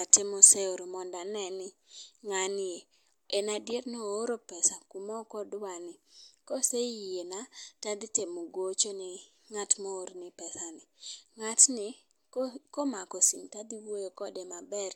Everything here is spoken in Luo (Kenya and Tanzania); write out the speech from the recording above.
te moseoro mondane ni ng'ani en adier nooro pesa kuma ok odwa ni. Koseyiena tadhi temo gocho ne ng'at moor ne pesa ni ng'atni komako sime tadhi wuoyo kode maber